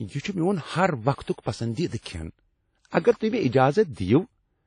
یہ چھ میون ہر وقتک پسندیدٕ کھین، اگر تہۍ مےٚ اجازت دِیِو،